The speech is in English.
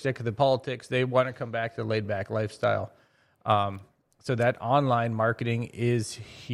sick of the politics. They want to come back to the laid back lifestyle. Um, so that online marketing is